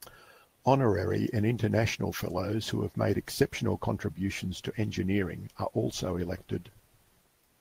Honorary and International Fellows who have made exceptional contributions to engineering are also elected.